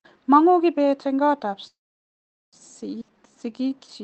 mang'u kibet eng kot ab sigik